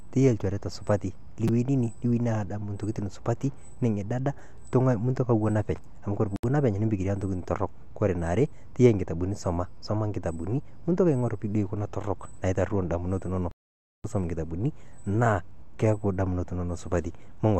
teiyei ilchoreeta supaati ni wuenini niwueni adamu ntokitin supati ning'idada tung'ai meitoki awuen openy amu kore pii wuen openy niifikiria ntokitin tororrok. Kore ne aare teyei nkitabuni soma, soma nkitabuni miintoki aing'orr biidi kuna torrok naitoroo damunot enono. piisom nkitabuni naa keeku damunot nono supati miing'or